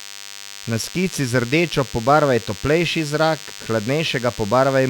Na skici z rdečo pobarvaj toplejši zrak, hladnejšega pobarvaj